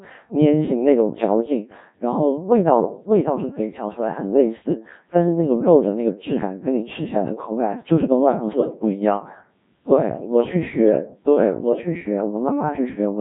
粘性、那种嚼劲。然后味道味道是可以调出来很类似，但是那个肉的那个质感跟你吃起来的口感就是跟外婆做的不一样。对，我去学，对，我去学，我妈妈去学，我